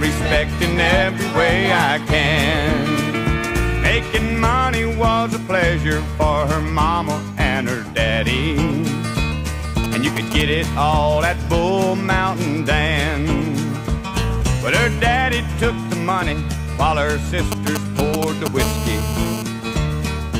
respect in every way I can. Making money was a pleasure for her mama and her daddy. And you could get it all at Bull Mountain Dan. But her daddy took the money while her sisters poured the whiskey.